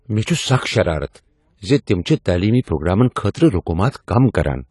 مےٚ چھ سکھ شرارتھ ز تم چھِ تعلیٖمی پروگرامن خٲطرٕ رقوٗمات كم كران ۔